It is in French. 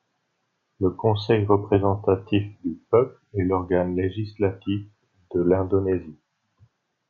Le Conseil représentatif du peuple est l'organe législatif de l'Indonésie.